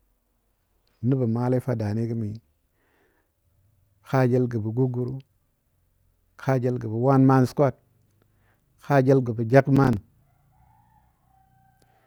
Nəbɔ maale fa a daani gəmi kaajəl gə bɔ gogoro, kaajəl gə bɔ one man squad, kaajəl gə bɔ jakman.